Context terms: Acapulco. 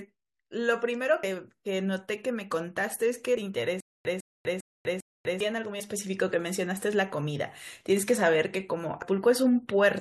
eh, lo primero que, que noté que me contaste es que te interesa también algo muy específico que mencionaste es la comida. Tienes que saber que como Acapulco es un puerto,